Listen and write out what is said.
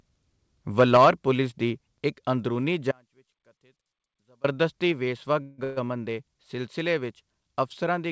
ਵਲੋਰ police ਦੀ ਇੱਕ ਅੰਦਰੂਨੀ ਜ਼ਬਰਦਸਤੀ ਵੇਸਵਾ ਗਮਨ ਦੇ ਸਿਲਸਿਲੇ ਵਿੱਚ ਅਫਸਰਾਂ ਦੀ